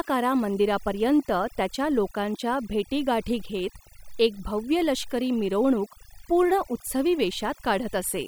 मंदिरापर्यंत त्याच्या लोकांच्या भेटीगाठी घेत, एक भव्य लष्करी मिरवणूक पूर्ण उत्सवी वेशात काढत असे.